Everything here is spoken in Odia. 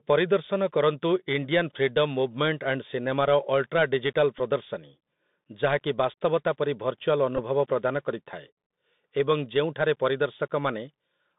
ପରିଦର୍ଶନ କରନ୍ତୁ 'ଇଣ୍ଡିଆନ୍ ଫ୍ରିଡମ୍ ମୁଭମେଣ୍ଟ ଆଣ୍ଡ ସିନେମା'ର ଅଲ୍‌ଟ୍ରା ଡିଜିଟାଲ୍ ପ୍ରଦର୍ଶନୀ, ଯାହାକି ବାସ୍ତବତା ପରି ଭର୍ଚୁଆଲ୍ ଅନୁଭବ ପ୍ରଦାନ କରିଥାଏ, ଏବଂ ଯେଉଁଠାରେ ପରିଦର୍ଶକମାନେ